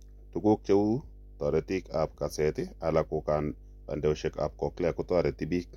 Tuguk cheuu toretik ab kaseet ala ko kandeosiek ab cochlea kotoreti biik